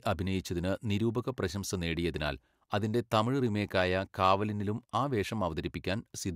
അഭിനയിച്ചതിന് നിരൂപക പ്രശംസ നേടിയതിനാൽ, അതിന്റെ തമിഴ് റീമേക്കായ 'കാവലനി'ലും ആ വേഷം അവതരിപ്പിക്കാൻ